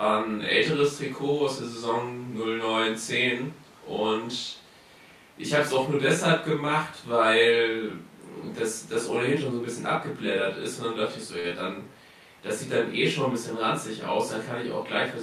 war ein älteres Trikot aus der Saison 09-10 und ich habe es auch nur deshalb gemacht, weil das, das ohnehin schon so ein bisschen abgeblättert ist und dann dachte ich so, ja, dann das sieht dann eh schon ein bisschen ranzig aus. Dann kann ich auch gleich